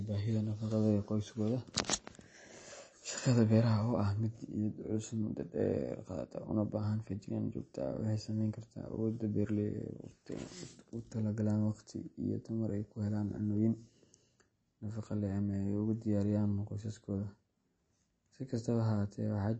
baahida nafaqada ee qoysaskooda. Shaqada beeraha, oo ah mid jidheed culus, muddo dheer qaadata, una baahan feejignaan joogto ah, waxay saameyn kartaa awoodda beeraleyda ee ay ugu talagalaan wakhti iyo tamar ay ku helaan cunnooyin nafaqo leh ama ay ugu diyaariyaan qoysaskooda. Si kastaba ha ahaatee, waxaa